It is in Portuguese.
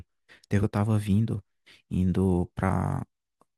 Teve eu tava vindo, indo pra,